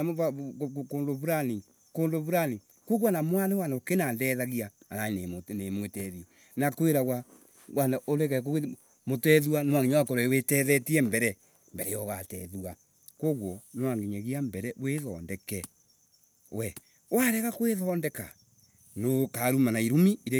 kundu Fulani kundu Fulaniii kogoo wana mwana uyu wana ukindndethagia, wanani nimwitethiu. Na kwiragwa wana urege mutethua nwanginga uhorwe wi tethetie, mbere ya ugatethua. Kaguo. Nwanginya mbere wi thondeke. Warega kwi thondeka ukarumana irumi, iria